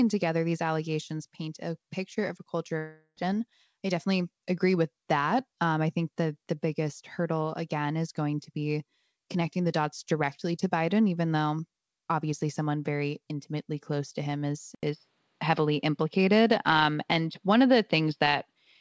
together, these allegations paint a picture of a culture corruption. I definitely agree with that. Um, I think that the biggest hurdle, again, is going to be connecting the dots directly to Biden, even though obviously someone very intimately close to him is is heavily implicated. Um, and one of the things that this